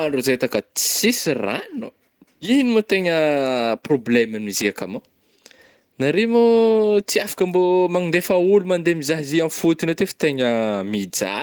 andro zay takaty tsisy ragno oh, igno mo tegna probleme agn'izy io akamo oh, nareo mô oh tsy afaka mbô oh mandefa ôlo mandeha mizaha izy i amin'ny fotogny aty fa tegna mijaly